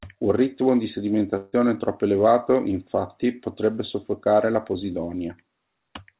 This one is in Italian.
Un ritmo di sedimentazione troppo elevato, infatti, potrebbe soffocare la posidonia.